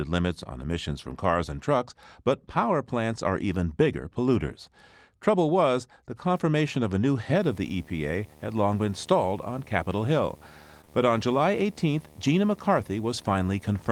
limits on emissions from cars and trucks, but power plants are even bigger polluters. Trouble was, the confirmation of a new head of the EPA had long been stalled on Capitol Hill. But on July 18th, Gina McCarthy was finally confirmed,